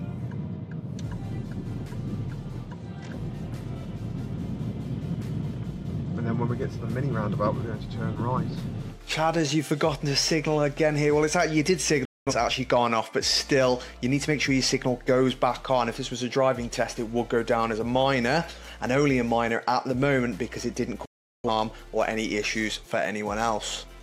when we get to the mini roundabout, we're going to turn right. Chadders, you've forgotten to signal again here. Well, it's actually you did signal, actually gone off. But still, you need to make sure your signal goes back on. If this was a driving test, it would go down as a minor, and only a minor at the moment because it didn't cause harm or any issues for anyone else.